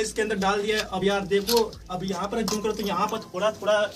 इसके अंदर डाल दिया है यार देखो अब यहाँ पर जूम करो तो यहाँ पर थोड़ा थोड़ा